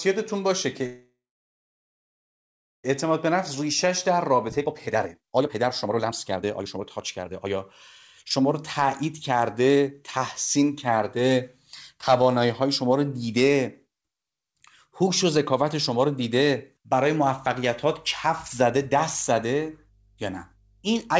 یادتون باشه که اعتماد به نفس ریشش در رابطه با پدره آیا پدر شما رو لمس کرده آیا شما رو تاچ کرده آیا شما رو تایید کرده تحسین کرده توانایی های شما رو دیده هوش و ذکاوت شما رو دیده برای موفقیتات کف زده دست زده یا نه این اگر